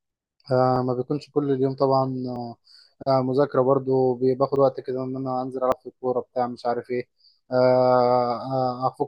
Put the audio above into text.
آه ما بيكونش كل اليوم طبعا آه آه مذاكرة برضو بي- باخد وقت كده إن أنا أنزل ألعب في الكورة بتاع مش عارف إيه آه آه أفك